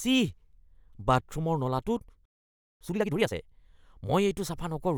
চিঃ! বাথৰুমৰ নলাটোত চুলি লাগি ধৰি আছে। মই এইটো চাফা নকৰোঁ।